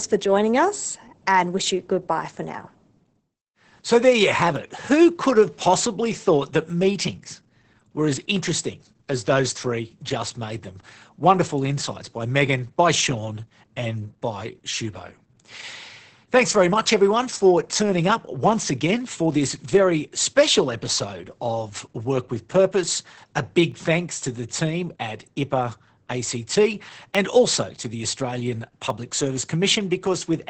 for joining us and wish you goodbye for now. So there you have it. Who could have possibly thought that meetings were as interesting as those three just made them? Wonderful insights by Megan, by Sean, and by Subho. Thanks very much, everyone, for turning up once again for this very special episode of Work with Purpose. A big thanks to the team at IPA ACT and also to the Australian Public Service Commission because